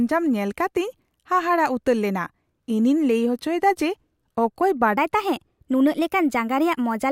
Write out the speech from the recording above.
ᱧᱮᱞ ᱠᱟᱛᱮᱧ ᱦᱟᱦᱟᱲᱟᱜ ᱩᱛᱟᱹᱨ ᱞᱮᱱᱟ ᱾ ᱤᱧᱤᱧ ᱞᱟᱹᱭ ᱦᱚᱪᱚᱭᱮᱫᱟ ᱡᱮ ᱚᱠᱚᱭ ᱵᱟᱰᱟᱭ ᱛᱟᱦᱮᱸ ᱱᱩᱱᱟᱹᱜ ᱞᱮᱠᱟᱱ ᱡᱟᱸᱜᱟ ᱨᱮᱭᱟᱜ ᱢᱚᱡᱟ